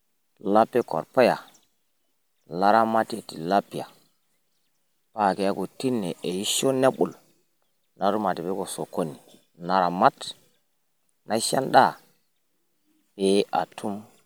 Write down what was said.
lapik orpuya laramatie tilapia paakeeku tine eeishio nebulu natum atipika osokoni naramat nasisho endaa pee atum